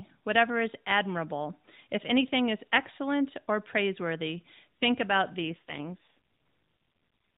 whatever is admirable, if anything is excellent or praiseworthy, think about these things.